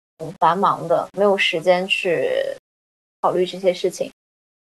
挺繁忙的，没有时间去考虑这些事情。